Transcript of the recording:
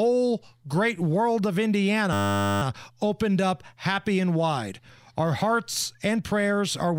whole great world of Indiana opened up happy and wide. Our hearts and prayers are